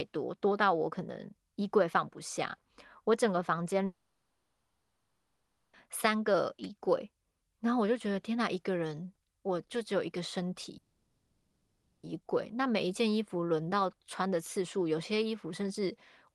多，多到我可能衣柜放不下。我整个房间三个衣柜，然后我就觉得天哪，一个人我就只有一个身体，衣柜，那每一件衣服轮到穿的次数，有些衣服甚至